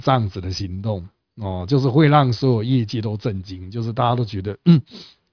这样子的行动。哦，就是会让所有业界都震惊，就是大家都觉得，嗯，